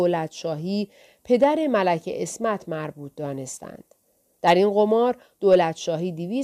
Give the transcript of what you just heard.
دولت شاهی پدر ملک اسمت مربوط دانستند. در این قمار دولت شاهی دیویست